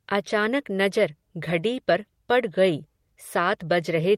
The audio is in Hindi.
अचानक नजर घडी पर पड ग़यी, सात बज रहे